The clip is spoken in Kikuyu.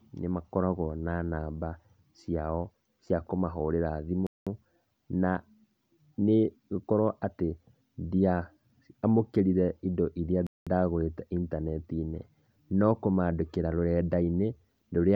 nĩmakoragwo na namba ciao cia kũmahũrĩra thimũ, na ingĩkorwo atĩ ndiamũkĩrire indo iria ndagũrĩte intaneti-inĩ, no kũmandĩkĩra rũrenda-inĩ, rũrĩa